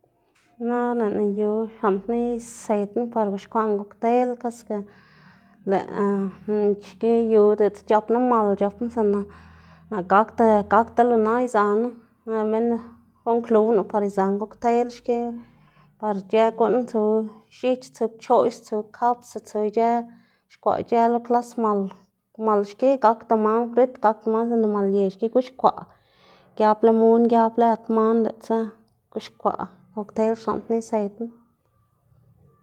na lëꞌná yu xlaꞌndná isedná par guxkwaꞌná koktel kaske lëꞌná xki yu diꞌltsa c̲h̲apná mal c̲h̲apná sinda gakda gakdo lo na izanu, minn guꞌnnkluwná par izaná koktel xki par ic̲h̲ë guꞌn tsu x̱ich tsu pchoꞌx tsu katsu, tsu ic̲h̲ë ix̱ixkwaꞌ ic̲h̲ë lo klas mal mal xki gakda man frit gakda man sinda malyen xki guxkwaꞌ, giab limun giab lëd man diꞌltsa guxkwaꞌ koktel xlaꞌndná isedná.